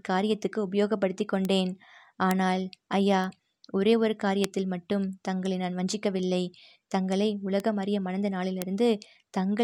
காரியத்துக்கு உபயோகப்படுத்தி கொண்டேன் ஆனால் ஐயா ஒரே ஒரு காரியத்தில் மட்டும் தங்களை நான் வஞ்சிக்கவில்லை தங்களை உலகம் அறிய மணந்த நாளிலிருந்து தங்களையே